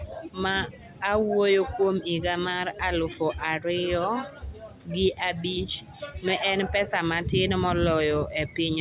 ma awuoyo kuom higa mar alaf ariyogi abich, ne en pesa matin moloyo e pinyno.